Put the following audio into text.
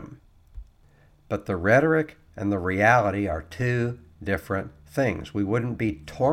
But the rhetoric and the reality are two different things. We wouldn't be